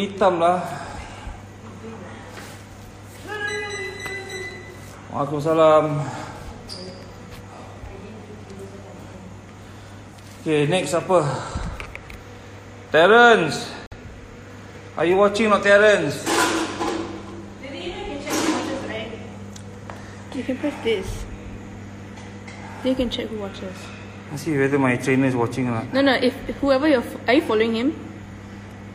hitam lah Waalaikumsalam. Okay, next apa? Terence. Are you watching not Terence? You can press this. Then you can check who watches. I see whether my trainer is watching or not. No, no. If whoever you're, are you following him?